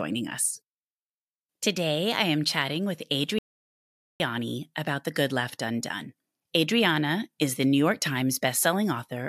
joining us. Today, I am chatting with Adriana Trigiani about The Good Left Undone. Adriana is the New York Times bestselling author